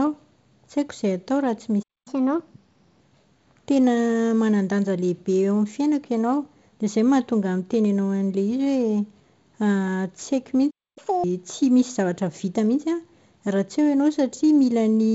anao. Tsy haiko izay hataoko raha tsy misy anao. Tena manan-danja lehibe eo amin'ny fiainako ianao dia izay no mahatonga ahy miteny anao an'ilay izy hoe tsy haiko mihitsy izay tsy misy zavatra vita mihitsy raha tsy eo ianao satria mila ny